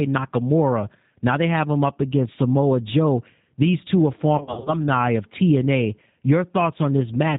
Nakamura. Now they have him up against Samoa Joe. These two are former alumni of TNA. Your thoughts on this match